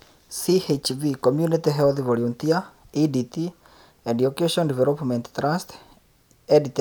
CHV community health volunteer EDT Education Development Trust